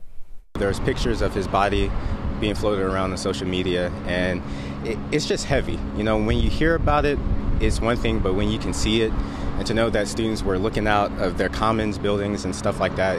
There's pictures of his body being floated around on social media and it, it's just heavy. You know, when you hear about it is one thing, but when you can see it and to know that students were looking out of their commons buildings and stuff like that